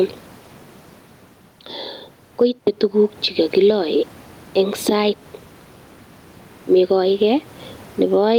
koite tukuk chekokiloe en soit neikoeke, nebo